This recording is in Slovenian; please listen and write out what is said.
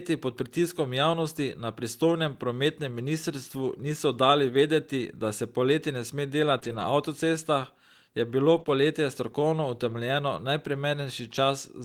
leti pod pritiskom javnosti na pristojnem prometnem ministrstvu niso dali vedeti, da se poleti ne sme delati na avtocestah, je bilo poletje strokovno utemeljeno najprimernejši čas